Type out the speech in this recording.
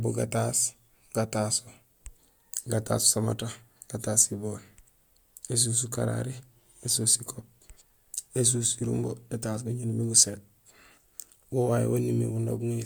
bu gataas, gataso, gataas usamata, gataas sibool, ésuus ukarari, ésuus sikop, ésuus sirumbo, étaas guñéni min guséét. Wo wawé waan imimé wo nak guŋa